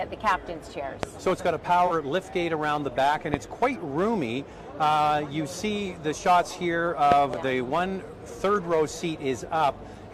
get the captain's chairs. So it's got a power lift gate around the back and it's quite roomy. Uh, you see the shots here of yeah. the one third row seat is up.